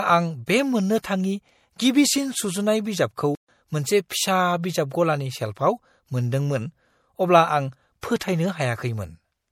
आं बे मोन्नो थाङि गिबिसिन सुजुनाय बिजाबखौ मोनसे फिसा बिजाब गलानि सेल्फआव मोनदोंमोन अब्ला आं फोथायनो हायाखैमोन।